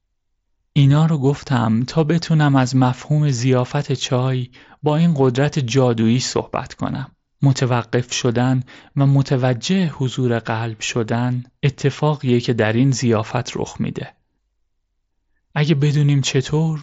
اینا رو گفتم تا بتونم از مفهوم زیافت چای با این قدرت جادویی صحبت کنم. متوقف شدن و متوجه حضور قلب شدن اتفاقیه که در این زیافت رخ میده. اگه بدونیم چطور